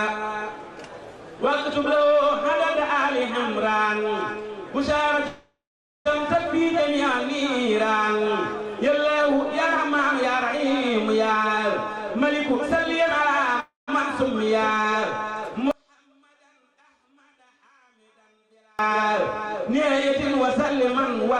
واكتب له عدد آل عمران بشارة تكفي جميع النيران محمدا أحمد حامدا بلال نية وسلما